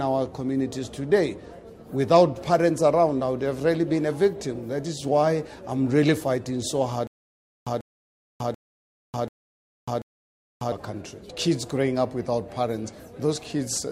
our communities today without parents around, I would have really been a victim. That is why I'm really fighting so hard our country. Kids growing up without parents, those kids